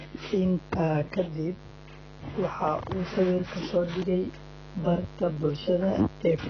Intaa ka dib, waxa uu sawirka soo dhigay barta bulshada ee